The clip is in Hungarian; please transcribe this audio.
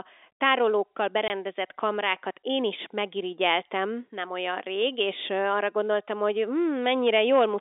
tárolókkal berendezett kamrákat én is megirigyeltem nem olyan rég, és arra gondoltam, hogy hm, mennyire jól